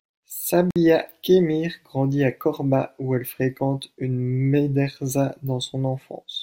Sabiha Khémir grandit à Korba, où elle fréquente une médersa dans son enfance.